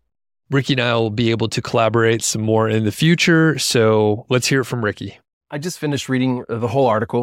Ricky and I will be able to collaborate some more in the future. So let's hear from Ricky. I just finished reading the whole article.